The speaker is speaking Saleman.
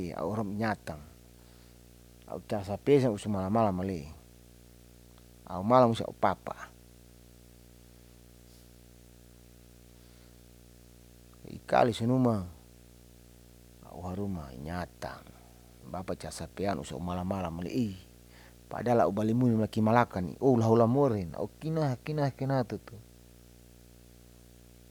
le a'u rom nyatang, a'u cas hp sampe ssu malam malam male'e a'u malam musi a'u papa ikali sinuma a'u haruma inyatang bapa cas hpanu sape malam malam mali eh, padahal a'u bali muni kimalakani olahola more a'u kina kina kina tutu